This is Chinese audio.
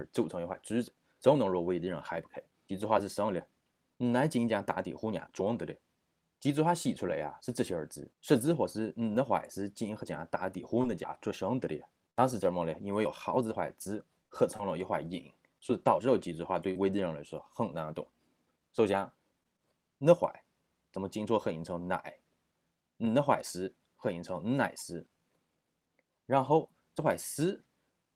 组成一块句子，总能让外地人嗨不开？一句话是么了，你那晋江大地虎娘装的了。一句话写出来呀，是这些字，实质或是你的话是晋江大地虎那家出生的了。当时怎么了？因为有好几块字。合成了一块银，所以导致了几句化，对外地人来说很难懂。首先，那块咱们经属合金成奶？那块是合金成奶那然后这块钠